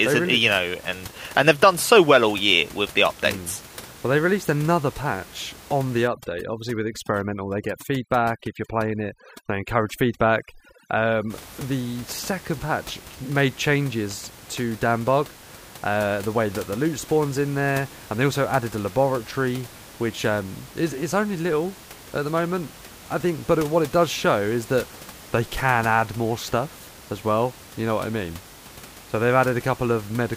is, a, you know, and and they've done so well all year with the hmm. updates. Mm. Well, they released another patch on the update. Obviously, with experimental, they get feedback. If you're playing it, they encourage feedback. Um, the second patch made changes to Dambog, uh, the way that the loot spawns in there, and they also added a laboratory, which um, is is only little at the moment, I think. But it, what it does show is that they can add more stuff as well. You know what I mean? So they've added a couple of medical